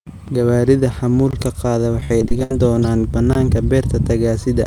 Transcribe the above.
Gawaarida xamuulka qaada waxay dhigan doonaan bannaanka beerta tagaasida.